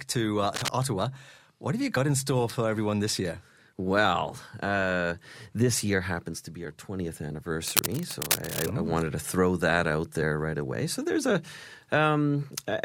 to, uh, to Ottawa. What have you got in store for everyone this year? Well, uh, this year happens to be our 20th anniversary, so I, I, oh. I, wanted to throw that out there right away. So there's a, um, I